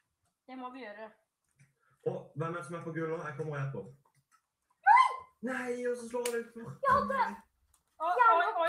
Det må vi gjøre. Å, hvem er det som er på gull nå? Jeg kommer og hjelper. Nei, og så slår jeg for Jeg hadde